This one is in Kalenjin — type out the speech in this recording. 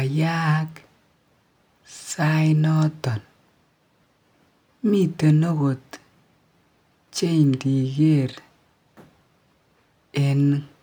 kukayaak sait noton miten akot chendiger eng'